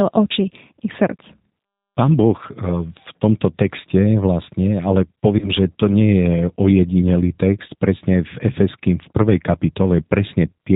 oči ich srdc? Pán Boh e, v tomto texte vlastne, ale poviem, že to nie je ojedinelý text, presne v Efeským v prvej kapitole presne